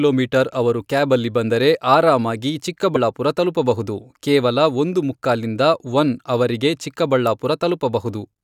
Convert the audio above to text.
kilometre ಅವರು ಕ್ಯಾಬಲ್ಲಿ ಬಂದರೆ ಆರಾಮಾಗಿ ಚಿಕ್ಕಬಳ್ಳಾಪುರ ತಲುಪಬಹುದು ಕೇವಲ ಒಂದು ಮುಕ್ಕಾಲಿಂದ ಒನ್ ಅವರಿಗೆ ಚಿಕ್ಕಬಳ್ಳಾಪುರ ತಲುಪಬಹುದು